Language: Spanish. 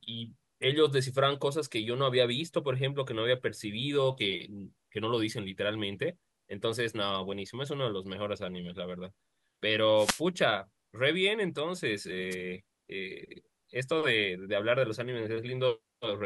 y ellos descifraban cosas que yo no había visto, por ejemplo, que no había percibido, que, que no lo dicen literalmente. Entonces, no, buenísimo, es uno de los mejores animes, la verdad. Pero, pucha, re bien entonces. eh, eh, esto de, de hablar de los animes es lindo